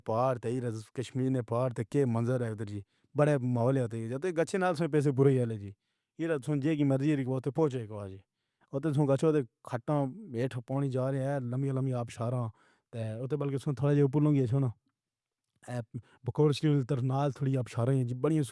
پاری کھشیر وچ پارٹی دے منظر ہے۔ اُدھر جی، وڈے ماحول آندے جاندے گچھیا پیسے بھُل جاندے جی۔ ایہ جو مرزی بہت پُہنچے گا۔ او توں سکھد ختم ہو جا رہا ہے۔ لمبی لمبی کھارا ہوندے بال تھوڑے جو پُلاں دی چھن۔ ایں بکول نال، تھوڑی آبشار بݨی ہو۔